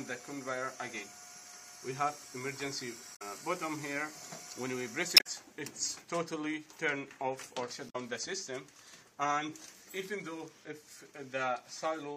the conveyor again. We have emergency uh, bottom here when we press it's totally turn off or shut down the system. And even though if the silo